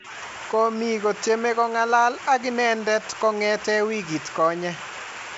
komie kotieme ko ng'alal ak inet kongete wikit konye